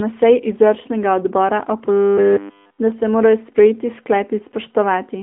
na seji izvršnega odbora opozoril, da se morajo sprejeti sklepi spoštovati.